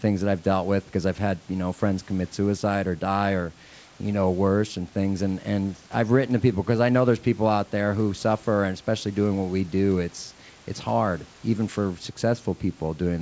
things that I've dealt with because I've had, you know, friends commit suicide or die or, you know, worse and things. And, and I've written to people because I know there's people out there who suffer and especially doing what we do, it's, it's hard even for successful people doing